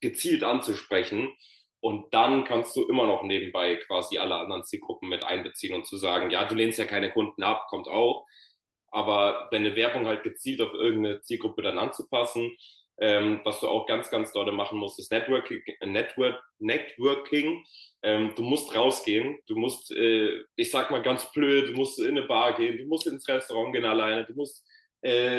gezielt anzusprechen. Und dann kannst du immer noch nebenbei quasi alle anderen Zielgruppen mit einbeziehen und zu sagen, ja, du lehnst ja keine Kunden ab, kommt auch aber deine Werbung halt gezielt auf irgendeine Zielgruppe dann anzupassen. Ähm, was du auch ganz, ganz doll machen musst, ist Networking. Network, Networking. Ähm, du musst rausgehen, du musst, äh, ich sag mal ganz blöd, du musst in eine Bar gehen, du musst ins Restaurant gehen alleine, du musst äh,